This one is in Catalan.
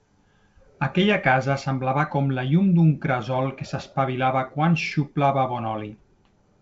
Aquella casa semblava com la llum d'un cresol que s'espavilava quan xuplava bon oli.